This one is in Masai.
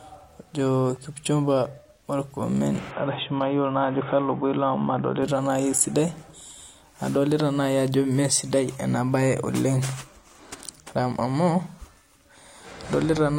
ojo kipchumba mukrumen ashu mayiolo Ajo kalo elo amu nadolita esidai adolita naaji Ajo mee sidai ena mbae oleng amu ole